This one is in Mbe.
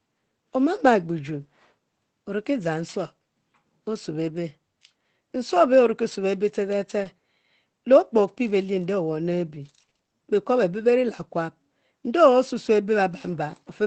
Oma ma e'gbuju ori ki dzanf nsuom osue bene, nsuom yi oriki sue bebe ste ste ste, le okpe opie belie nde owom le e'gbuju beco be-be beri le akuab, nde osue sue be ban ban